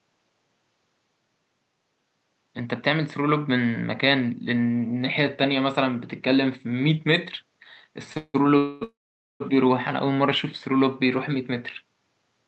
انت بتعمل ثرو لوب من مكان للناحية التانية مثلا بتتكلم في 100 متر الثرو لوب بيروح انا اول مرة اشوف ثرو لوب بيروح 100 متر